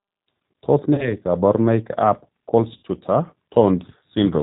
Tos ne kaborunoik ab kohlschutter tonz syndrome